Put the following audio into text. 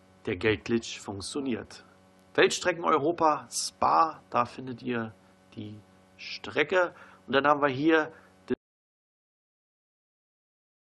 der Geldglitch funktioniert. Weltstrecken Europa, Spa, da findet ihr die Strecke. Und dann haben wir hier